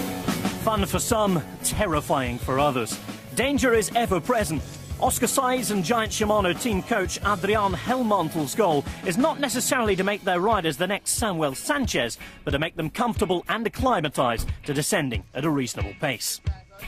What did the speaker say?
Fun for some, terrifying for others. Danger is ever present. Oscar Saiz and Giant Shimano team coach Adriaan Helmantel's goal is not necessarily to make their riders the next Samuel Sanchez, but to make them comfortable and acclimatised to descending at a reasonable pace